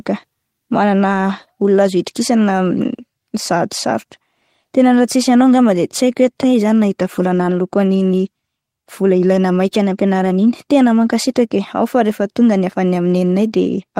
ka, manana olona azo itokisana amin'ny ady sarotra, tena raha tsisy anao angamba de tsy haiko hoe taiza aho no nahita an'iny vola ilaina maika any ampianarana iny, tena mankasitraka eh, ao fa rehefa tonga ny avy any amin'ny neninay de